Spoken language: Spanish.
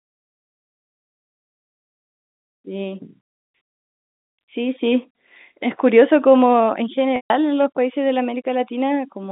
sí Sí, sí. Es curioso como en general en los países de la América Latina,